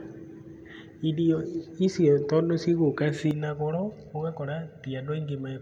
irio icio tondũ cigũka ciĩna goro, ũgakora ti andũ aingĩ